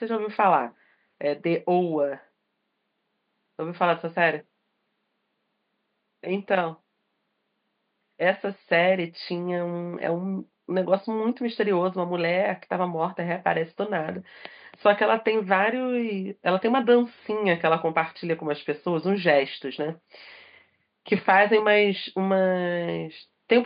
você já ouviu falar, é The OA. Já ouviu falar dessa série? Então, essa série tinha um. É um negócio muito misterioso. Uma mulher que estava morta reaparece do nada. Só que ela tem vários. Ela tem uma dancinha que ela compartilha com umas pessoas, uns gestos, né? que fazem umas, umas... Tem o